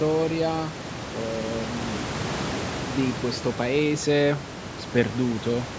storia um, di questo paese sperduto